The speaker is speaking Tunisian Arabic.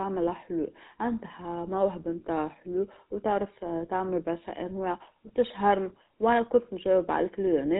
تعمل أحلوق، عندها موهبة نتاع حلول وتعرف تعمل باشا أنواع وتشهر وأنا كنت نجاوب على الفلونات